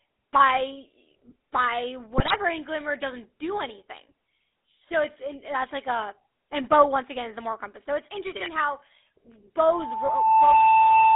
by by whatever, and Glimmer doesn't do anything. So it's in, that's like a and Bow once again is the moral compass. So it's interesting yeah. how Bow's ro- Bow's role